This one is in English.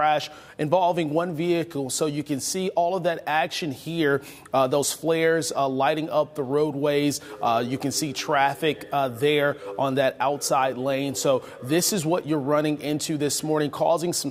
crash involving one vehicle. So you can see all of that action here, uh, those flares uh, lighting up the roadways. Uh, you can see traffic uh, there on that outside lane. So this is what you're running into this morning, causing some